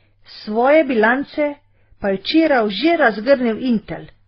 Svoje bilance pa je včeraj že razgrnil Intel.